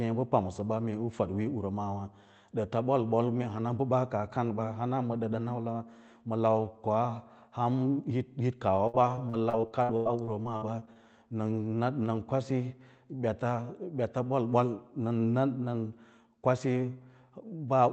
keẽ bə pamsəɓa mee u faɗwiiyo urwamaawâ ɗəta ɓol-ɓol mee hana bə baaka kan ɓa hana ma ɗəɗa nawâ ma lau koa hit kaah waɓa ma lau kaɗoo a urwa maaɓa nən kwasi ɓeta ɓets ɓol-ɓol nən kwasi